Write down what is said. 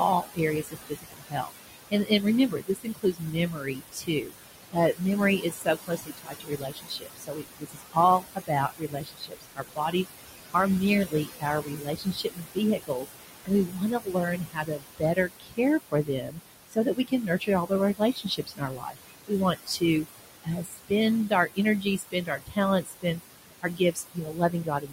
all areas of physical health. And, and remember, this includes memory too. Uh, memory is so closely tied to relationships. So we, this is all about relationships. Our bodies are merely our relationship vehicles, and we want to learn how to better care for them so that we can nurture all the relationships in our life. We want to uh, spend our energy, spend our talent, spend our gifts, you know, loving God and